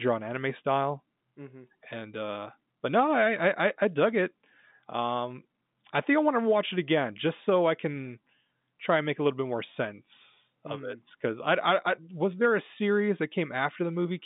drawn anime style. Mm-hmm. And uh, but no, I, I I dug it. Um, I think I want to watch it again just so I can try and make a little bit more sense of mm. it. Because I, I, I was there a series that came after the movie